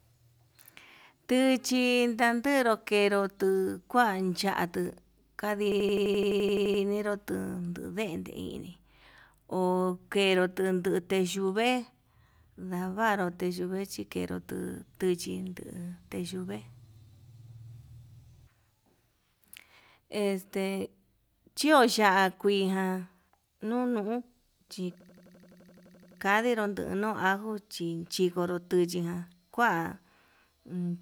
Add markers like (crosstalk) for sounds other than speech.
Tuchi ndakenro tenro kuan ñaduu kaninero tuu, ndudente ini ho kenru tundute yuu nduve ndavaru tunduve chi kneru tuu nduchin nduu, teyuve (noise) este chio ya'á kuiján nunu chikandiro ndunuu ajo chichikoro tuchi ján kua